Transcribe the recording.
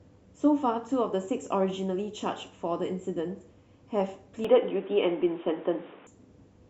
so far two of the six originally charged for the incident have pleaded guilty and been sentenced